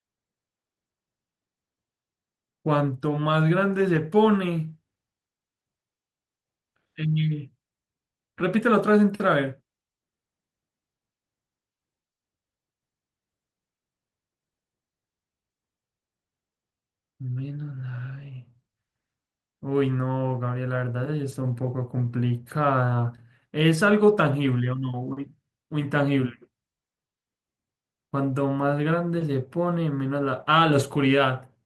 Cuanto más grande se pone, eh, repítelo otra vez entra a ver. Menos nave. Uy, no, Gabriel, la verdad sí está un poco complicada. ¿Es algo tangible o no? Uy, o intangible. Cuanto más grande se pone, menos la... Ah, la oscuridad.